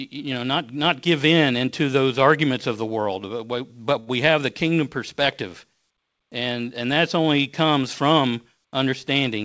you know not not give in into those arguments of the world but we have the kingdom perspective and and that's only comes from understanding